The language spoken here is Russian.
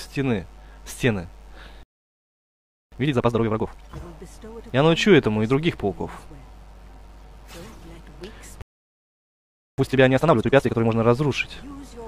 стены. Стены видеть запас здоровья врагов. Я научу этому и других пауков. Пусть тебя не останавливают препятствия, которые можно разрушить.